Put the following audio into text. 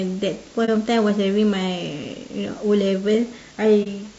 then that point of time was having my O level I